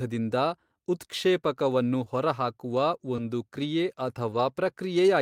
ಆಯುಧದಿಂದ ಉತ್ಕ್ಷೇಪಕವನ್ನು ಹೊರಹಾಕುವ ಒಂದು ಕ್ರಿಯೆ ಅಥವಾ ಪ್ರಕ್ರಿಯೆಯಾಗಿದೆ.